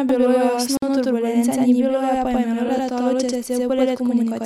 je bilo jasno, turbulence ni bilo, je pa imelo letalo čez cel polet komunikacijske